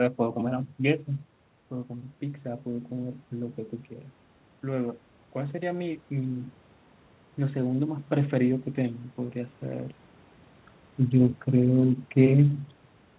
Entonces puedo comer hamburguesa, puedo comer pizza, puedo comer lo que tú quieras. Luego, ¿cuál sería mi, mi lo segundo más preferido que tengo? Podría ser. Yo creo que